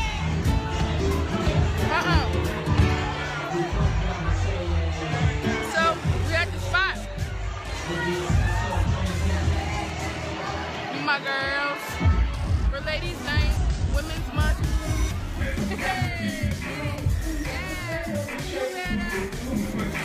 my girls for Ladies Night, Women's Month. what